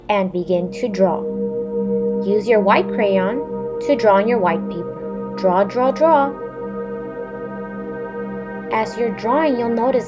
and begin to draw. Use your white crayon to draw on your white paper. Draw, draw, draw. As you're drawing, you'll notice